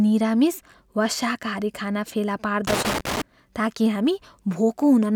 निरामिस वा शाकाहारी खाना फेला पार्दछौँ ताकि हामी भोको हुन